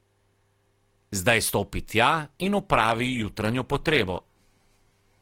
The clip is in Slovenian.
Zdaj stopi tja in opravi jutranjo potrebo.